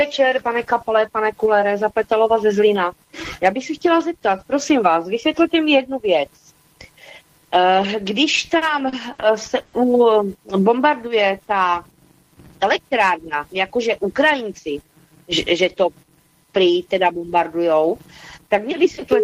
večer, pane Kapole, pane Kulere, Zapletalova ze Zlína. Já bych se chtěla zeptat, prosím vás, vysvětlte mi jednu věc. Eh, když tam eh, se u, bombarduje ta elektrárna, jakože Ukrajinci, že, že to prý teda bombardujou, tak mě vysvětlete,